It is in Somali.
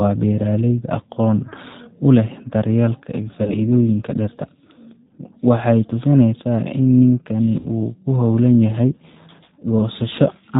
waa beeraley aqoon u leh daryeelka iyo faa’iidaysiga dhirta. Waxay tusinaysaa in ninkan uu ku hawlan yahay goosashada